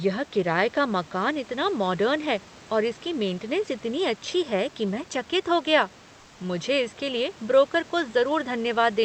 यह किराए का मकान इतना मॉडर्न है और इसकी मेंटीनेन्स इतनी अच्छी है कि मैं चकित हो गया। मुझे इसके लिए ब्रोकर को जरूर धन्यवाद